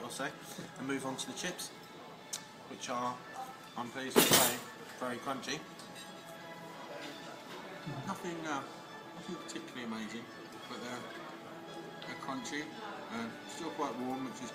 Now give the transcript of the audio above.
or so and move on to the chips, which are I'm pleased to say, very crunchy. Nothing, uh, nothing particularly amazing, but they're, uh, they're crunchy, and still quite warm, which is